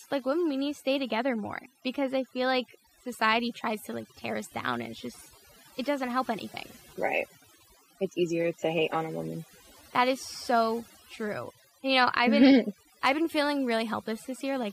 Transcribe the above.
like women we need to stay together more because i feel like society tries to like tear us down and it's just it doesn't help anything right it's easier to hate on a woman that is so true you know i've been i've been feeling really helpless this year like